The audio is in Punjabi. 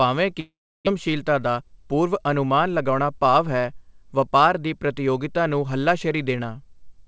ਭਾਵੇਂ ਕਿ ਉੱਦਮਸ਼ੀਲਤਾ ਦਾ ਪੂਰਵਅਨੁਮਾਨ ਲਗਾਉਣ ਦਾ ਭਾਵ ਹੈ ਵਪਾਰ ਦੀ ਪ੍ਰਤੀਯੋਗਿਤਾ ਨੂੰ ਹੱਲਾਸ਼ੇਰੀ ਦੇਣਾ।